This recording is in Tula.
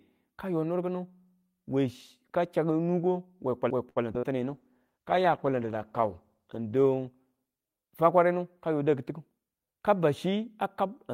yo niir, kinun we ka chakku nuuko we kulun titininu ka kulu dudu kau n du fwakwarenu ka yo da kitiku ka tab chi